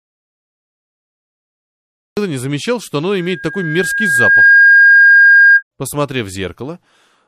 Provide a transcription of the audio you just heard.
никогда не замечал, что оно имеет такой мерзкий запах. Посмотрев в зеркало,